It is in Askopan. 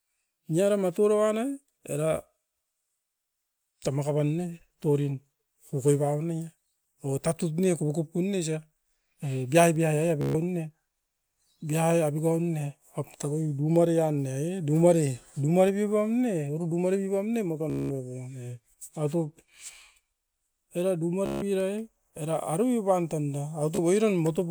niaram maturoana era tamaka pan ne tourim kukui pan ne o tatup nia kopokop pun neisa ai biai biai ae a bitoune, biabi apikoun ne noptoi bumareian ne, e deumarin. Deumaripi paun ne uruku maripi paun ne moton aroue papanai. Eva top, era dumaripirai era arui pan tanda eva top oiran batopoit